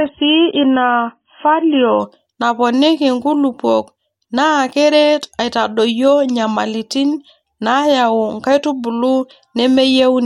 sii ina falio naponiki nkulupuok, naa keret aitadoyio nyamalitin naayau nkaitubulu nemeyieuni.